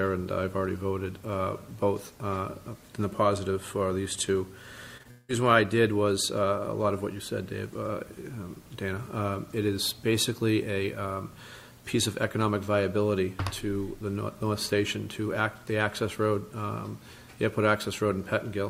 and I've already voted uh, both uh, in the positive for these two. reason why I did was uh, a lot of what you said, Dave, um, Dana. it is basically a um, piece of economic viability to the North Station, to act the access road, um, the airport access road in Pettengill.